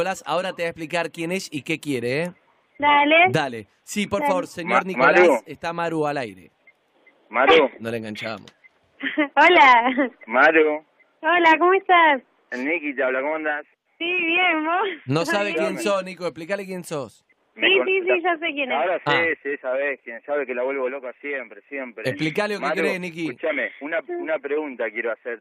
Nicolás, ahora te voy a explicar quién es y qué quiere, ¿eh? Dale. Dale. Sí, por favor, señor Nicolás, está Maru al aire. Maru. No le enganchamos. Hola. Maru. Hola, ¿cómo estás? Niki te habla, ¿cómo andas? Sí, bien, vos. No sabe quién sos, Nico, explícale quién sos. sí, sí, sí, ya sé quién es. Ahora sí, ah. sí, sabes quién, sabe que la vuelvo loca siempre, siempre. Explícale lo que crees, Niki Escúchame, una, una pregunta quiero hacerte,